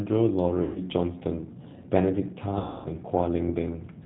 Laurie Johnston Benedict Tan and Kwek Leng Beng